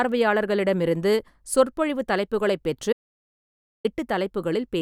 பார்வையாளர்களிடமிருந்து சொற்பொழிவு தலைப்புகளைப் பெற்று எட்டுத் தலைப்புகளில்